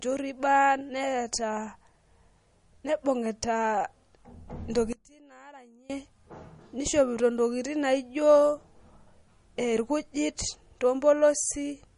enchoriban, neibung'ita intokitin naaranyie, neishopito intokin naijo ilkujit too mpolosi